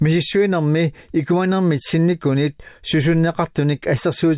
мисиссуинерми икуанермит синниккунит сусуннеқартуник